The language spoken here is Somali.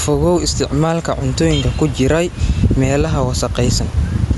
fogow isticmaalka cuntooyinka ku jiray meelaha wasakhaysan.